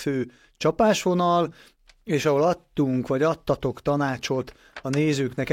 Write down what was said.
fő csapásvonal, és ahol adtunk, vagy adtatok tanácsot a nézőknek